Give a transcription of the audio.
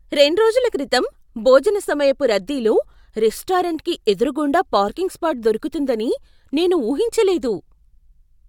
రెండ్రోజుల క్రితం, భోజన సమయపు రద్దీలో రెస్టారెంట్కి ఎదురుగుండా పార్కింగ్ స్పాట్ దొరుకుతుందని నేను ఊహించలేదు.